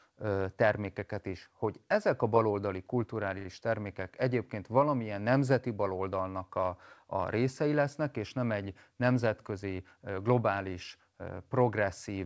termékeket is. Hogy ezek a baloldali kulturális termékek egyébként valamilyen nemzeti baloldalnak a, a részei lesznek, és nem egy nemzetközi, globális, progresszív